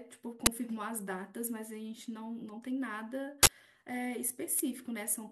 tipo, confirmou as datas, mas a gente não, não tem nada é, específico, né? São